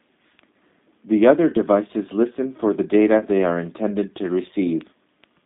The other devices listen for the data they are intended to receive.